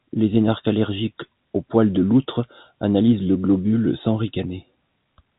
Les énarques allergiques aux poils de loutre analysent le globule sans ricaner.